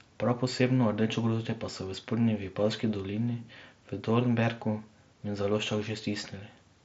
Prav posebno rdeče grozdje pa so v spodnji Vipavski dolini, v Dornberku in Zaloščah, že stisnili.